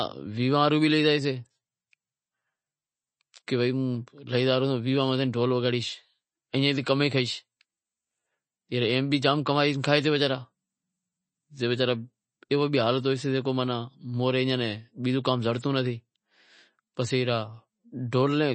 بھی لئی زاشیں، ایم تھی کمائیش، ایم میں بھی جام کمائی تھئے تی وساراں ناں موڑیاں میں بیزو کام زڑتو نتھی، ایئے ماں بھی زام کمائی تھے تی، پسے ایئے را ڈھول